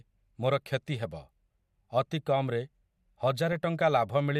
ମୋର କ୍ଷତି ହେବ, ଅତି କମ୍‌ରେ, ହଜାରେ ଟଙ୍କା ଲାଭ